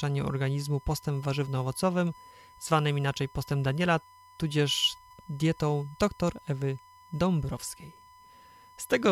oczyszczaniem organizmu postem warzywno-owocowym, zwanym inaczej postem Daniela, tudzież dietą dr Ewy Dąbrowskiej. Z tego